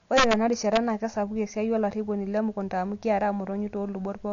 Naa ore Tena rishata naa kesapuku esiaai olarriponi Le mukunta amuu kiaaraa motonyi too lubot pooki